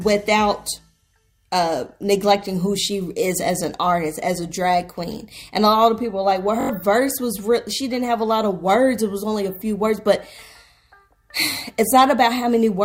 without uh, neglecting who she is as an artist, as a drag queen. And a lot of people are like, well, her verse was real. She didn't have a lot of words. It was only a few words, but it's not about how many